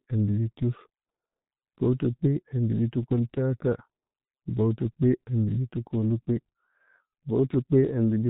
ambiɗi tɨf, bəw tə kpe ambiɗi tukoltaka, bəw tə kpe ambiɗi tukolukpe, bəw tə kpe ambiɗi